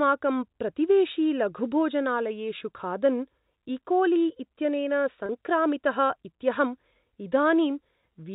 अस्माकं प्रतिवेशी लघुभोजनालयेषु खादन् इकोली इत्यनेन सङ्क्रामितः इत्यहम् इदानीं